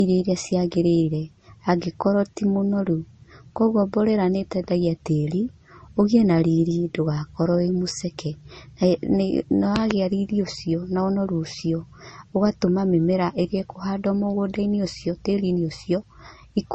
irio iria ciagĩrĩire angĩkorwo ti mũnoru. Koguo mborera nĩ ĩteithagia tĩri ũgĩe na riri ndũgakorwo wĩmuceke, na wagĩa riri ũcio no ũnoru ũcio ũgatũma mĩmera ĩrĩa ĩkũhandwo mũgũnda-inĩ ũcio, tĩri-inĩ ũcio